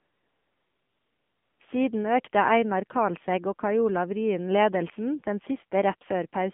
Siden økte Einar Kalsæg og Kai Olav Ryen ledelsen, den siste rett før